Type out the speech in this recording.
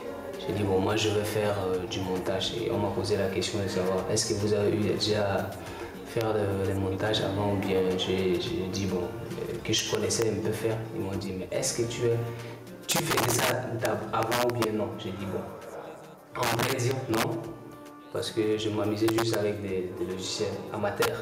J'ai dit bon, moi je vais faire du montage. Et on m'a posé la question de savoir est-ce que vous avez eu déjà faire des montages avant, ou bien j'ai dit bon, euh, que je connaissais un peu faire. Ils m'ont dit, mais est-ce que tu, es, tu faisais ça avant ou bien non J'ai dit bon, en vrai dire non, parce que je m'amusais juste avec des, logiciels amateurs.